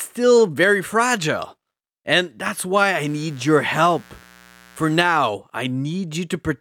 still very fragile. And that's why I need your help. For now, I need you to